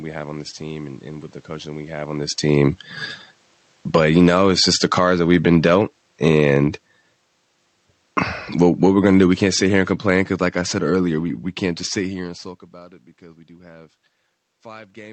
we have on this team and, and with the coaching we have on this team. But you know, it's just the cards that we've been dealt, and what, what we're gonna do, we can't sit here and complain because, like I said earlier, we we can't just sit here and sulk about it because we do have five games